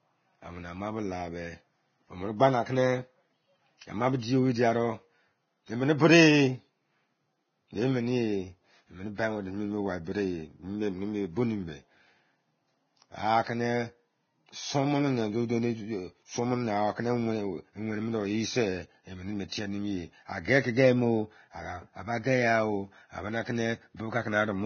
Amịnị ama be la be, omịnị gha ni akị ama be di owei dia dọ " ị mịnị bode i " be ịmịnị ye "ị mini bodee ị " be ịmịnị ye.ị mịnịn bain weri ne ba bo dee i mịnị mị bo nimi be akin somo moni ne aki ni i weni mo de eyi se, ị mịnị be tie nimi ye. A se kị ge mo o, a ba gegha ọ aba bibi aki na mi